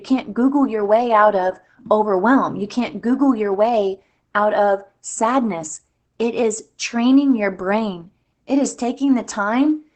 can't Google your way out of overwhelm. You can't Google your way out of sadness. It is training your brain it is taking the time